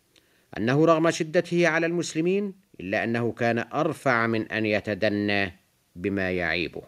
أنه رغم شدته على المسلمين إلا أنه كان أرفع من أن يتدنى بما يعيبه